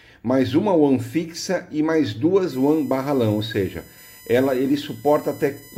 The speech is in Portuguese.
mais uma WAN fixa e mais duas WAN barra LAN, ou seja, ela, ele suporta até